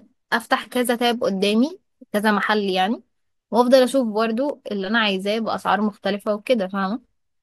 افتح كذا تاب قدامي كذا محل يعني وافضل اشوف برضو اللي انا عايزاه باسعار مختلفة وكده فاهمة